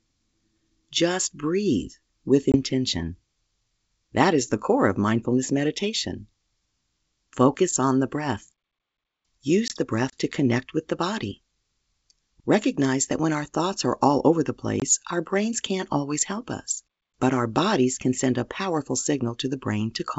Just breathe with intention. That is the core of mindfulness meditation. Focus on the breath. Use the breath to connect with the body. Recognize that when our thoughts are all over the place, our brains can't always help us, but our bodies can send a powerful signal to the brain to calm